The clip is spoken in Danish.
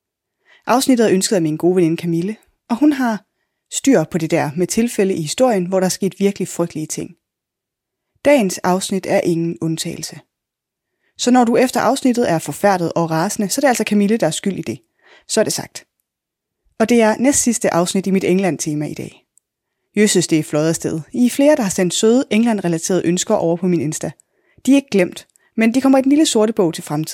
Afsnittet er ønsket af min gode veninde Camille, og hun har styr på det der med tilfælde i historien, hvor der er sket virkelig frygtelige ting. Dagens afsnit er ingen undtagelse. Så når du efter afsnittet er forfærdet og rasende, så er det altså Camille, der er skyld i det. Så er det sagt. Og det er næst sidste afsnit i mit England-tema i dag. Jøsses, det er flot afsted. I er flere, der har sendt søde England-relaterede ønsker over på min Insta. De er ikke glemt, men de kommer i den lille sorte bog til fremtiden.